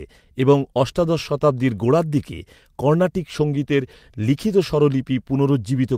এবং অষ্টাদশ শতাব্দীর গোড়ার দিকে কর্ণাটিক সঙ্গীতের লিখিত স্বরলিপি পুনরুজ্জীবিত